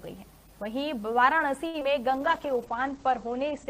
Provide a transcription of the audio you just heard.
गई है वहीं वाराणसी में गंगा के उफान पर होने से